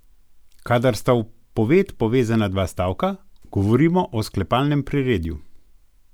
Kadar sta v poved povezana dva stavka, govorimo o sklepalnem priredju.